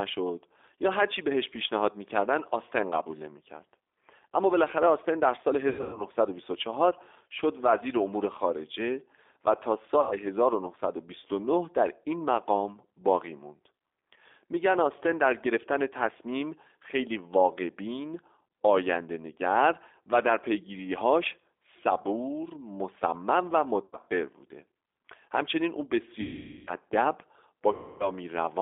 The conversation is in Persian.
نشد یا هرچی بهش پیشنهاد میکردن آستن قبول نمیکرد اما بالاخره آستن در سال 1924 شد وزیر امور خارجه و تا سال 1929 در این مقام باقی موند میگن آستن در گرفتن تصمیم خیلی واقع آینده نگر و در پیگیریهاش صبور، مصمم و مدبر بوده همچنین اون بسیار معدب با کلامی روان